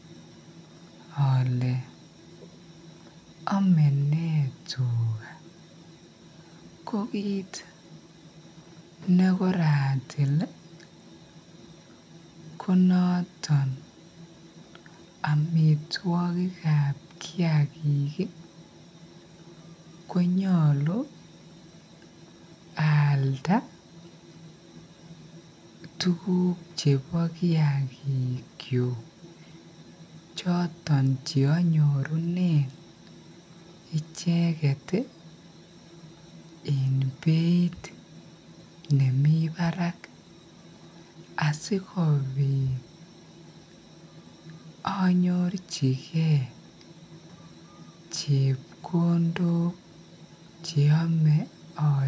aimengeole amenee tuga kokiit nekoratil konoton amitwakik ab kiyakik konyalu alda tuguk ab kiyakik choton che anyorunen icheget en beit nemiten barak asikobit anyorchigee chepkondok